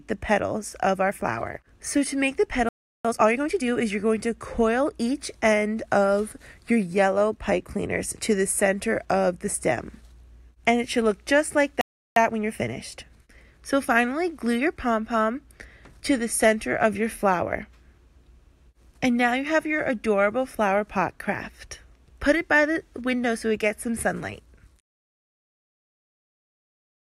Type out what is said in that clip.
the petals of our flower. So to make the petals, all you're going to do is you're going to coil each end of your yellow pipe cleaners to the center of the stem. And it should look just like that when you're finished. So finally, glue your pom-pom to the center of your flower. And now you have your adorable flower pot craft. Put it by the window so it gets some sunlight.